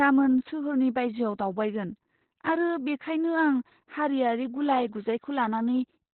गामोन सोहोरनि बायजोआव दावबायगोन आरो बेखायनो आं हारियारि गुलाय गुजायखौ लानानै